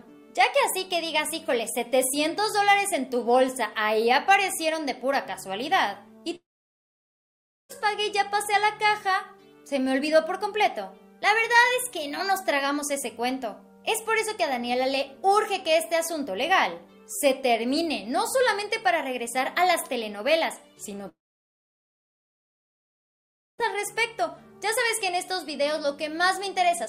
Ya que así que digas, híjole, 700 dólares en tu bolsa, ahí aparecieron de pura casualidad. Y los pagué, ya pasé a la caja, se me olvidó por completo. La verdad es que no nos tragamos ese cuento. Es por eso que a Daniela le urge que este asunto legal se termine, no solamente para regresar a las telenovelas, sino al respecto? Ya sabes que en estos videos lo que más me interesa